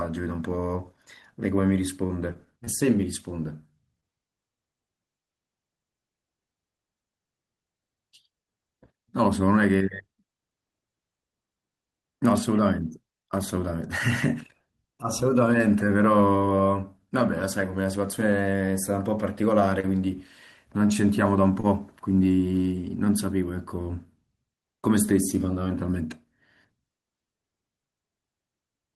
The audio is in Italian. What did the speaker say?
vedo un po' lei come mi risponde. E se mi risponde? Non lo so, non è che... Mm. No, assolutamente, assolutamente, assolutamente, però vabbè, la sai come la situazione è stata un po' particolare, quindi non ci sentiamo da un po', quindi non sapevo, ecco, come stessi fondamentalmente.